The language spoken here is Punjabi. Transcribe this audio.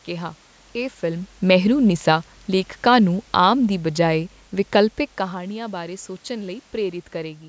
ਕਿਹਾ, ਇਹ ਫ਼ਿਲਮ ਮਹਿਰੂਨਿਸਾ ਲੇਖਕਾਂ ਨੂੰ ਆਮ ਦੀ ਬਜਾਏ ਵਿਕਲਪਿਕ ਕਿਹਾਣੀਆਂ ਬਾਰੇ ਸੋਚਣ ਲਈ ਪ੍ਰੇਰਿਤ ਕਰੇਗੀ।